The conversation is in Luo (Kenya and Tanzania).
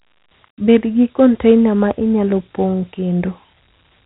Bed gi container ma inyalo pong' kendo.